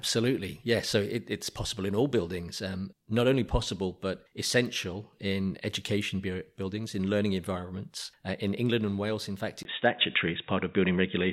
Absolutely. Yeah. So it, it's possible in all buildings, um, not only possible, but essential in education buildings, in learning environments. Uh, in England and Wales, in fact, it's statutory as part of Building Regulation